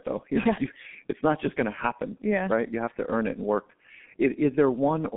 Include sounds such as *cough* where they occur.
though. *laughs* You know, You, it's not just going to happen. Yeah. Right, you have to earn it and work. Is, is there one or